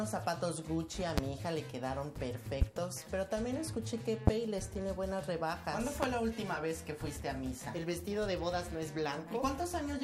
unos zapatos Gucci a mi hija, le quedaron perfectos. Pero también escuché que Payles tiene buenas rebajas. ¿Cuándo fue la última vez que fuiste a misa? El vestido de bodas no es blanco. ¿Y ¿Cuántos años